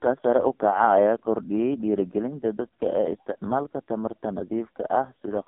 sare u kaca ayaa kordhiyey dhiirigelinta dadka ee isticmaalka tamarta nadiifka ah sida